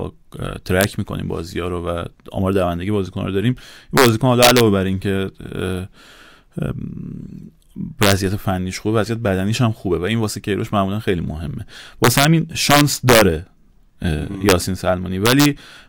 با ترک میکنیم بازی رو و آمار دوندگی بازیکن رو داریم این بازیکن حالا علاوه بر اینکه وضعیت فنیش خوبه وضعیت بدنیش هم خوبه و این واسه کیروش معمولا خیلی مهمه واسه همین شانس داره یاسین سلمانی ولی